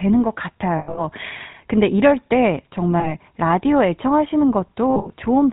되는 것 같아요. 근데 이럴 때 정말 라디오 애청하시는 것도 좋은